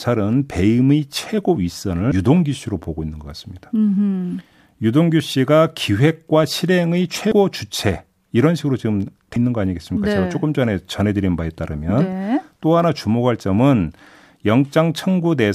검찰은 배임의 최고 윗선을 유동규 씨로 보고 있는 것 같습니다. 음흠. 유동규 씨가 기획과 실행의 최고 주체 이런 식으로 지금 돼 있는 거 아니겠습니까? 네. 제가 조금 전에 전해드린 바에 따르면 네. 또 하나 주목할 점은 영장 청구